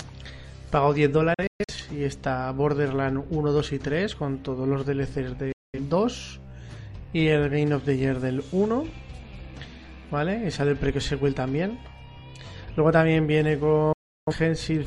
Pago 10 dólares y está Borderland 1, 2 y 3 con todos los DLCs del 2 y el Game of the Year del 1. ¿Vale? Y sale el pre-sequel también Luego también viene con Final